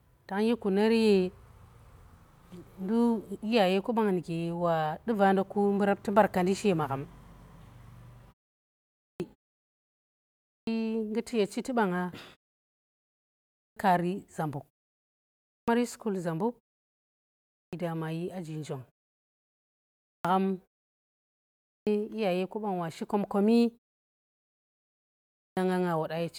tang yi kunar ye nduk iyayeku bang nu ge wadu vaa nda mbu rapti mbarkandi she magham nguti ye chiti baa nga kaari zambuk, primary da ma yi njong magham kume iyaye ku bang washi komkomi nga nga wode ye